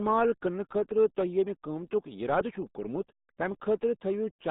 مال کٕنٛنہٕ خٲطرٕتۄہہِ ییٚمہ قۭمتُک یَرادٕ چھوٕ کوٚرمُت تمہِ خٲطرٕ تھٲوو